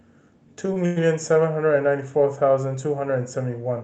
two million seven hundred and ninety four thousand two hundred and seventy one